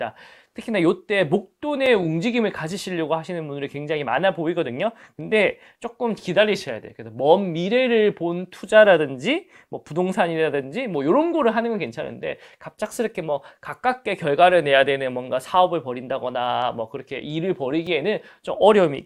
특히나 이때 목돈의 움직임을 가지시려고 하시는 분들이 굉장히 많아 보이거든요. 근데 조금 기다리셔야 돼요. 그래서 먼 미래를 본 투자라든지 뭐 부동산이라든지 뭐 이런 거를 하는 건 괜찮은데 갑작스럽게 뭐 가깝게 결과를 내야 되는 뭔가 사업을 벌인다거나 뭐 그렇게 일을 벌이기에는 좀 어려움이